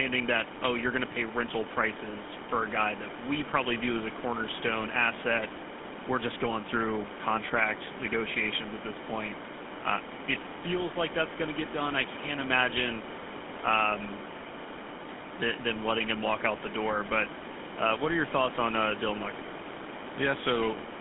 that oh you're going to pay rental prices for a guy that we probably view as a cornerstone asset we're just going through contract negotiations at this point uh, it feels like that's going to get done i can't imagine um, th- them letting him walk out the door but uh, what are your thoughts on uh, dylan larkin yeah so